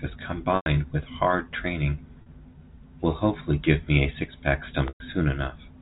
combined with hard training will hopefully give me a six-pack stomach soon enough.